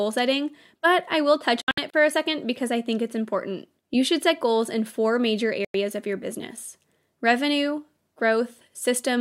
goal setting, but I will touch on it for a second because I think it's important. You should set goals in four major areas of your business revenue, growth, systems,